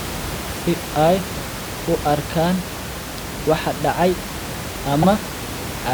si ee uarkan waxaa dacay ama